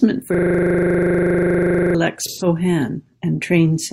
for selects Po-Han, and trains